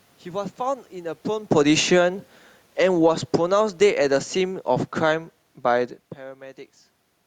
he was found in a prone position and was pronounced dead at the scene of crime by paramedics